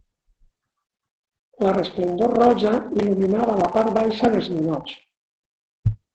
La resplendor roja il·luminava la part baixa dels ninots.